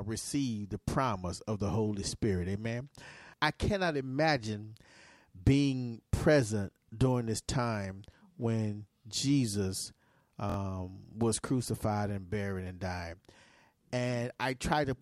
receive the promise of the Holy Spirit. Amen. I cannot imagine being present during this time when Jesus um, was crucified and buried and died, and I try to